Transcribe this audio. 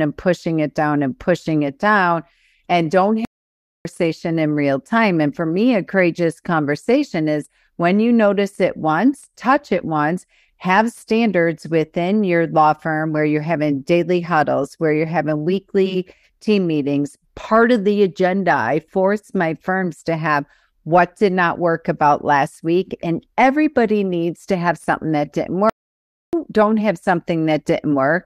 and pushing it down and pushing it down and don't have conversation in real time. And for me, a courageous conversation is when you notice it once, touch it once, have standards within your law firm where you're having daily huddles, where you're having weekly team meetings. Part of the agenda, I force my firms to have what did not work about last week. And everybody needs to have something that didn't work. you don't have something that didn't work,